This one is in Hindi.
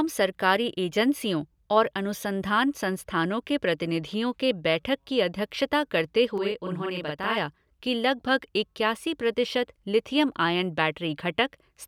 सरकारी एजेंसियों और अनुसंधान संस्थानों के प्रतिनिधियों के बैठक की अध्यक्षता करते हुए उन्होंने बताया कि लगभग इक्यासी प्रतिशत लिथियम आयन बैटरी घटक